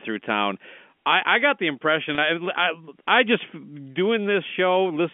through town. I, I got the impression I, I, I just doing this show listening